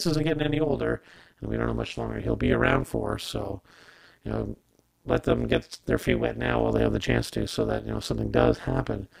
isn't getting any older and we don't know much longer he'll be around for. So, you know, let them get their feet wet now while they have the chance to so that, you know, if something does happen,